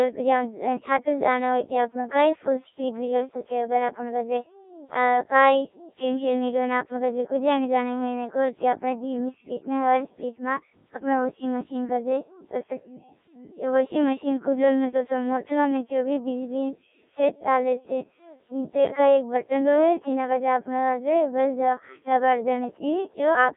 कहेंगे। छांट जान हो तो अपने का फुल स्पीड भी कर सके। अगर अपने का जे काही टेंशन नीरो ना अपने काजे खुदा ने जान हो ना करती। अपने धीमी स्पीड ने हर स्पीड मा अपुन वाशिंग मशीन का जे कर सके। तो वाशिंग मशीन खुला तो मोटर बिजली से चले थे। एक बटन रहे तो ना तो अपने आप बस । दबान से आप